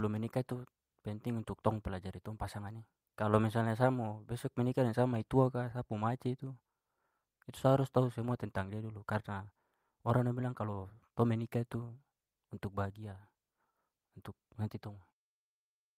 menikah tu penting untuk tong pelajari tong pasangan e. Kalo misalnya sa mo besok menikah dengan sa maitua ka sa pu mace itu itu sa harus tahu semua tentang dia dulu karena orang dong bilang kalau tong menikah tu untuk bahagia untuk nanti tong hidup sama-sama